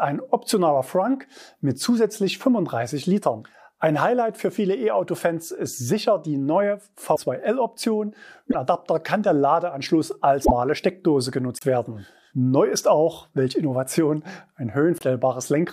ein optionaler Frank mit zusätzlich 35 Litern. Ein Highlight für viele E-Auto-Fans ist sicher die neue V2L-Option. Adapter kann der Ladeanschluss als normale Steckdose genutzt werden. Neu ist auch, welche Innovation, ein höhenverstellbares